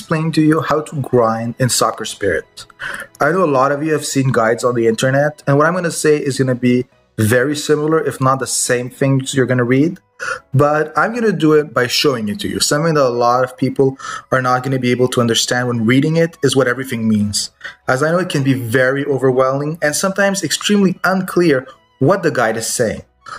explain to you how to grind in Soccer Spirit. I know a lot of you have seen guides on the internet and what I'm going to say is going to be very similar if not the same things you're going to read, but I'm going to do it by showing it to you. Something that a lot of people are not going to be able to understand when reading it is what everything means. As I know it can be very overwhelming and sometimes extremely unclear what the guide is saying.